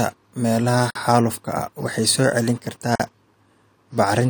meelaha xaalufka ah waxay soo celin kartaa bacrinta